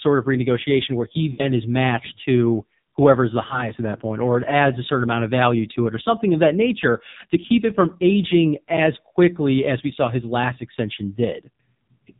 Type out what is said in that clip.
sort of renegotiation where he then is matched to whoever's the highest at that point, or it adds a certain amount of value to it, or something of that nature to keep it from aging as quickly as we saw his last extension did.